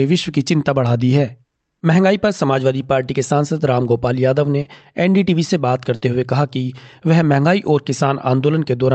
विश्व की चिंता बढ़ा दी है महंगाई पर समाजवादी पार्टी के सांसद रामगोपाल यादव ने एनडीटीवी से बात करते हुए कहा कि वह महंगाई और किसान आंदोलन के दौरान